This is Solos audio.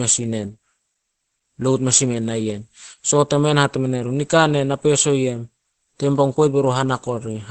mes yu nen." Load mes i men nayen. Soot omen, hate men erun, "Nika nen na peso yem." Tin bong poit berun hanak orih.